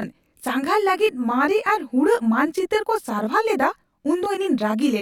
ᱥᱟᱸᱜᱷᱟᱨ ᱞᱟᱹᱜᱤᱫ ᱢᱟᱨᱮ ᱟᱨ ᱦᱩᱲᱟᱹᱜ ᱢᱟᱱᱪᱤᱛᱟᱹᱨ ᱠᱚ ᱥᱟᱨᱵᱷᱟᱨ ᱞᱮᱫᱟ ᱩᱱᱫᱚ ᱤᱧᱤᱧ ᱨᱟᱹᱜᱤ